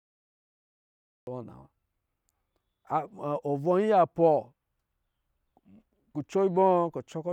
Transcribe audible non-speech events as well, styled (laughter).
wɔ na wa. Ovɔ an (unintelligible) pɛ wɔ kucɔ ibɔ? Kucɔ kɔ̄